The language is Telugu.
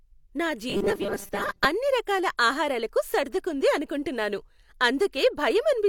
నా జీర్ణ వ్యవస్థ అన్ని రకాల ఆహారాలకు సర్దుకుంది అనుకుంటున్నాను, అందుకే భయం